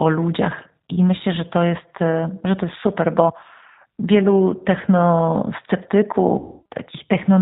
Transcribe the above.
o ludziach. I myślę, że to jest, e, że to jest super, bo wielu technosceptyków, takich